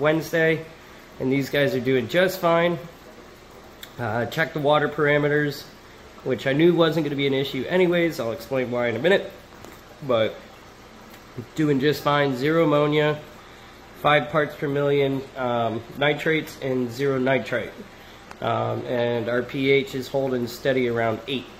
Wednesday, and these guys are doing just fine. Uh, check the water parameters, which I knew wasn't going to be an issue anyways. I'll explain why in a minute. But doing just fine. Zero ammonia, 5 parts per million um, nitrates, and zero nitrite. Um, and our pH is holding steady around 8.